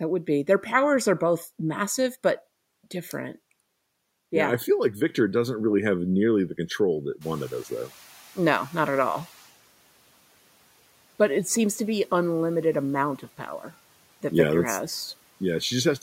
That would be. Their powers are both massive but different. Yeah. yeah. I feel like Victor doesn't really have nearly the control that Wanda does, though. No, not at all. But it seems to be unlimited amount of power that yeah, Victor has. Yeah, she just has